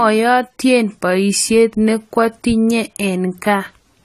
komuayutyen boisiet ne koatinye eng' gaa